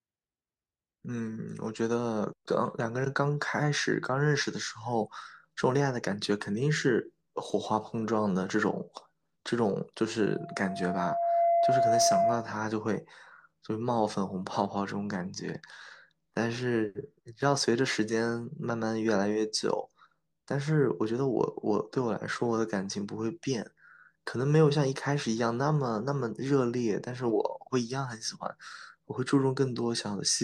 嗯，我觉得刚两个人刚开始刚认识的时候，这种恋爱的感觉肯定是火花碰撞的这种，这种就是感觉吧，就是可能想到他就会就会冒粉红泡泡这种感觉。但是你知道，随着时间慢慢越来越久，但是我觉得我我对我来说，我的感情不会变，可能没有像一开始一样那么那么热烈，但是我会一样很喜欢。我会注重更多小的细